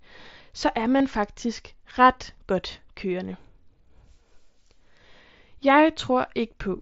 så er man faktisk ret godt kørende. Jeg tror ikke på,